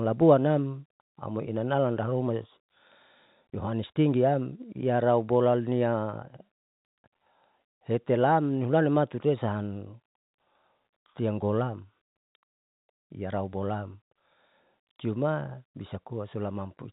labuan nam amoi inanalan haruma yphanes tingiam iarau bolania hetelam nihulanin hutuhesaam tiam gol am iyarau bolaam, cuma bisakoa culamampu